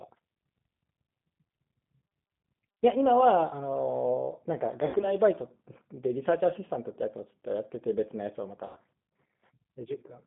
いや、今は、あのーなんか学内バイトでリサーチアシスタントってやつをちょっとやってて、別のやつをまた。で、塾は